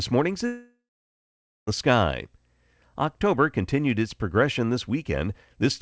morning's the Sky. October continued its progression this weekend, this